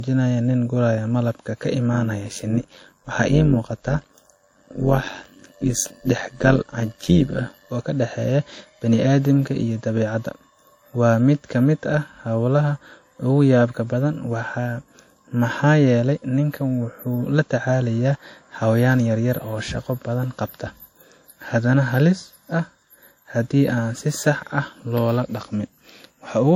muujinaya nin guraya malab ka imanaya shinni, waxa ii muuqata waa isdhexgal cajiib ah oo u dhexeeya bini’aadamka iyo dabiicadda. Waa mid ka mid ah hawlaha ugu yaabka badan, maxaa yeelay ninkan wuxuu la tacaalayaa xayawaan yar yar oo shaqo badan qabta, haddana halis ah haddii aan si sax ah loola dhaqmin. Waxa ugu